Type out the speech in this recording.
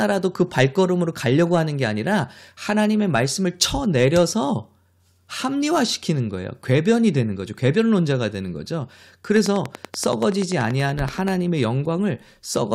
하나라도 그 발걸음으로 가려고 하는 게 아니라 하나님의 말씀을 쳐내려서 합리화시키는 거예요. 궤변이 되는 거죠. 궤변론자가 되는 거죠. 그래서 썩어지지 아니하는 하나님의 영광을 썩어질